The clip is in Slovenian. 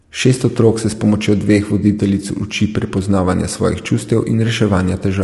Šest otrok se s pomočjo dveh voditeljic uči prepoznavanja svojih čustev in reševanja težav.